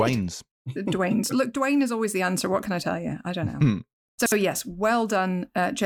Dwayne's. Uh, Dwayne's. Look, Dwayne is always the answer. What can I tell you? I don't know. Hmm. So yes, well done, uh,